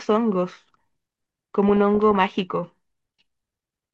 hongos, como un hongo mágico.